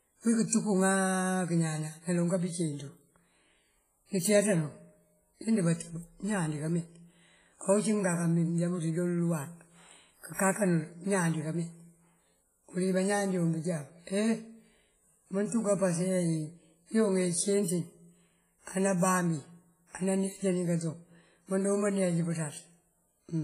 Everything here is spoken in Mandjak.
uwí këntúkënáa këñaña naloŋ kabí ceenţú, nënţeenţanu ind batëb iñaan díka mee. Ocí mbí mënkaka mëjá bëţ këndoolël uwar kënkakanël iñaan díka mee. Uwël uwí bañaan joon bënjá ee mantúka opase bíwun ejeene ceenţin anambambin aneejánin kato manjombá neej pëţaţ.